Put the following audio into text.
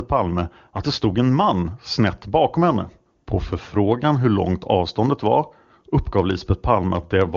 Palme att det stod en man snett bakom henne. På förfrågan hur långt avståndet var uppgav Lisbeth Palme att det